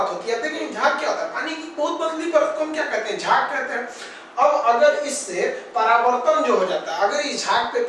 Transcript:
होती है देखिए झाग क्या होता है पानी की बहुत पतली परत को हम क्या कहते हैं झाग कहते हैं अब अगर इससे परावर्तन जो हो जाता है अगर इस झाग पे